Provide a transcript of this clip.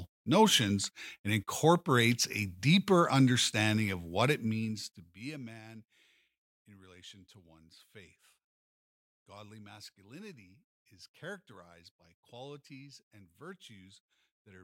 notions and incorporates a deeper understanding of what it means to be a man in relation to one's faith. Godly masculinity is characterized by qualities and virtues that are